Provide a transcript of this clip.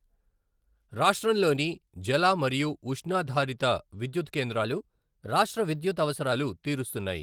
రాష్ట్రంలోని జల మరియు ఉష్ణాధారిత విద్యుత్ కేంద్రాలు రాష్ట్ర విద్యుత్ అవసరాలు తీరుస్తున్నాయి.